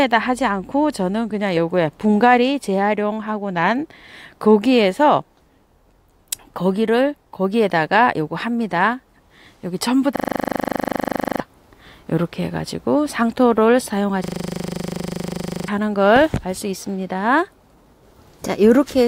하지 않고 저는 그냥 요거에 분갈이 재활용하고 난 거기에서 거기를 거기에다가 요거 합니다. 여기 전부 다 이렇게 해가지고 상토를 사용하지 하는 걸 알 수 있습니다. 자 이렇게